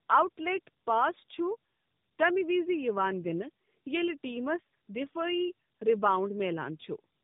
Out late pass چھُ تَمہِ وِزِ یِوان دِنہٕ ییٚلہِ ٹیٖمس دفٲعی رِباونٛڈ میلان چھُ۔